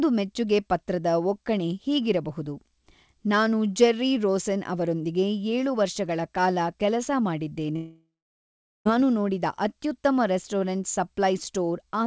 ಮೆಚ್ಚುಗೆ ಪತ್ರದ ಒಕ್ಕಣೆ ಹೀಗಿರಬಹುದು: "ನಾನು ಜೆರ್ರಿ ರೋಸೆನ್ ಅವರೊಂದಿಗೆ ಏಳು ವರ್ಷಗಳ ಕಾಲ ಕೆಲಸ ಮಾಡಿದ್ದೇನೆ ನಾನು ನೋಡಿದ ಅತ್ಯುತ್ತಮ ರೆಸ್ಟೋರೆಂಟ್ ಸಪ್ಲೈ ಸ್ಟೋರ್